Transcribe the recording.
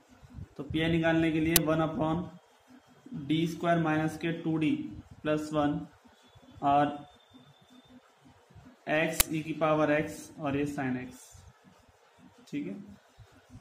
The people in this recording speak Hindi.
तो पीआई निकालने के लिए one upon D square minus के टू डी प्लस वन और एक्स ई e की पावर एक्स और ये साइन एक्स ठीक है